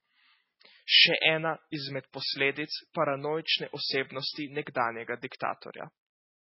Še ena izmed posledic paranoične osebnosti nekdanjega diktatorja.